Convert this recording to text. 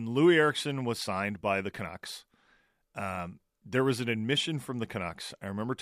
Loui Eriksson was signed by the Canucks, um, there was an admission from the Canucks. I remember